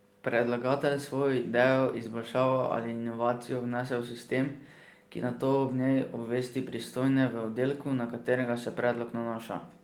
Predlagatelj svojo idejo, izboljšavo ali inovacijo vnese v sistem, ki nato o njej obvesti pristojne v oddelku, na katerega se predlog nanaša.